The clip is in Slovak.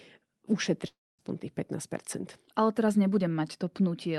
ušetrili aspoň tých 15%. Ale teraz nebudem mať to pnutie,